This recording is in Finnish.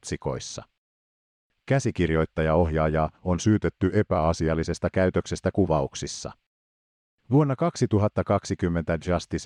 otsikoissa. ohjaaja on syytetty epäasiallisesta käytöksestä kuvauksissa. Vuonna 2020 Justice